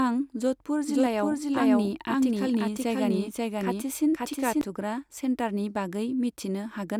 आं ज'धपुर जिल्लायाव आंनि आथिखालनि जायगानि खाथिसिन थिखा थुग्रा सेन्टारनि बागै मिथिनो हागोन